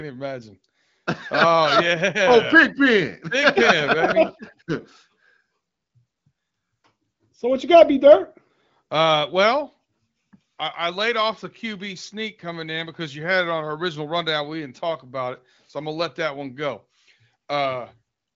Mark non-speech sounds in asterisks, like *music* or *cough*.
imagine. Oh *laughs* yeah. oh, Big Pigpen, baby. *laughs* So what you got, B Dirt? Uh, well, I, I, laid off the QB sneak coming in because you had it on our original rundown. We didn't talk about it, so I'm gonna let that one go. Uh,